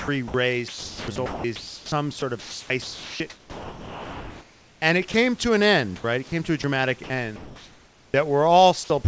race. Mm-hmm. There was mm-hmm. always some sort of spicy shit going on. Right. And it came to an end, right? It came to a dramatic end that we're all still